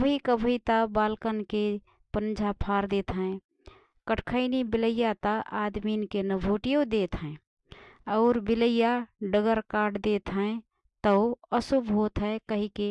कबही कबही त बालकनके पन्झा फारदेत हएँ । कट्खैनी बिलैया त आदमीके नभोटियौ देत हएँ और बिलैया डगर काटदेत हएँ तओ अशुभ होतहए कहिके